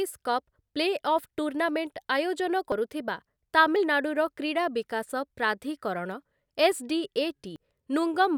cup playoff tournament ଆୟୋଜନ କରୁଥିବା ତାମିଲନାଡୁର କ୍ରୀଡ଼ା ବିକାଶ ପ୍ରାଧିକରଣ ଏସ୍‌ଡିଏଟି